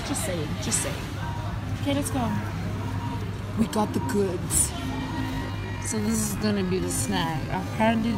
just saying, just saying. Okay, let's go. We got the goods. So this is gonna be the snack. Apparently